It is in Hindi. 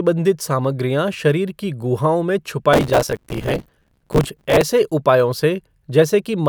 प्रतिबंधित सामग्रियाँ शरीर की गुहाओं में छुपाई जा सकती हैं, कुछ ऐसी उपायों से जैसे कि